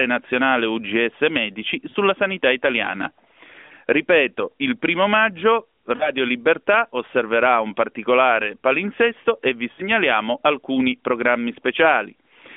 nazionale UGS Medici, sulla sanità italiana. Ripeto, il primo maggio Radio Libertà osserverà un particolare palinsesto e vi segnaliamo alcuni programmi speciali.